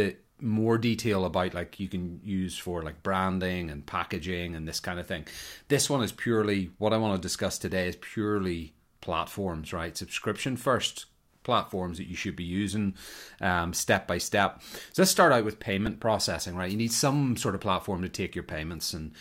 more detail about like you can use for like branding and packaging and this kind of thing. This one is purely what I want to discuss today is purely platforms, right? Subscription first, platforms that you should be using um, step by step. So let's start out with payment processing, right? You need some sort of platform to take your payments and,